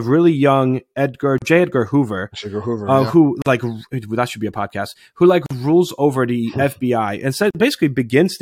really young Edgar J. Edgar Hoover, Edgar Hoover, uh, yeah. who like that should be a podcast. Who like rules over the FBI and said basically begins